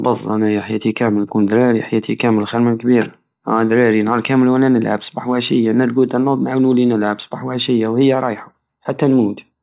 بز جياتي كامل نكون دراري حياتي كامل خير من كبير اه دراري نهار كامل وانا نلعب صبح وعشية نرقد نود نولي نلعب صبح وعشية وهي رايحة حتى النموت